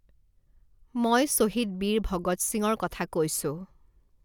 মই শ্বহীদ বীৰ ভগৎ সিঙৰ কথা কৈছো।